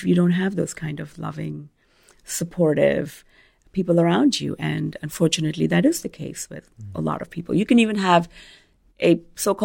you don't have those kind of loving, supportive people around you? And unfortunately, that is the case with a lot of people. You can even have a so